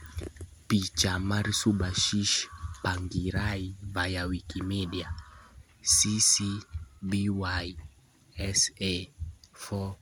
picha mar Subhashish Panigrahi via Wikimedia (CC BY-SA